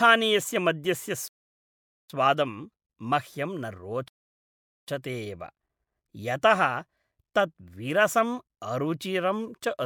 स्थानीयस्य मद्यस्य स्वादं मह्यं न रोचते एव, यतः तत् विरसम् अरुचिरं च